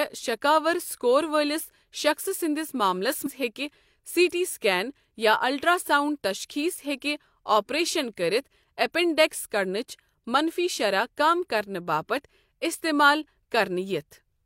شكاور سکور وٲلِس شخصہٕ سندِس ماملس منز ہیٚكہِ سی ٹی سكین یا الٹر٘ا ساونڈ تشخیص ہیكہِ اپریشن كرِتھ ایپینڈیكس كڈنچ منفی شرح کم کرنہٕ باپتھ استعمال کرنہٕ یِتھ ۔